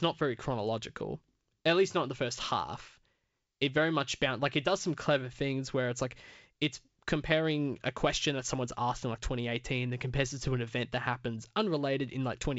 not very chronological, at least not in the first half. It very much bound like it does some clever things where it's like it's comparing a question that someone's asked in like 2018 that compares it to an event that happens unrelated in like